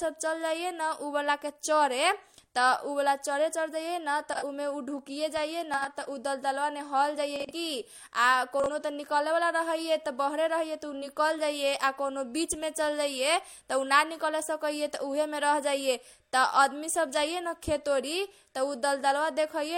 सब चल जाइए त उ बाला चरे चल जाइए न उबाला चरे उ डूकीयो जाइए न त उ दलदल बामे हल जाइए की। आ कौनो त निकले बाला रहैए त बहरे रहैए त उ वाला निकल जाइए आ कौनो बिचमे चल जाइए त उ ना निकले सकैए त उसले मे रह जाइए। त आदमी सब जाइए न खेत ओरी त उ दलदल बा देखैए